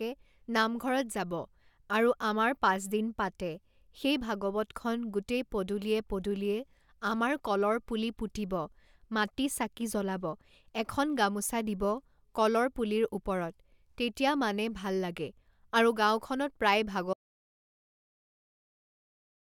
নামঘৰত যাব আৰু আমাৰ পাঁচদিন পাতে সেই ভাগৱতখন গোটেই পদূলিয়ে পদূলিয়ে আমাৰ কলৰ পুলি পুতিব মাটি চাকি জ্বলাব এখন গামোচা দিব কলৰ পুলিৰ ওপৰত তেতিয়া মানে ভাল লাগে আৰু গাঁওখনত প্ৰায় ভাগৱত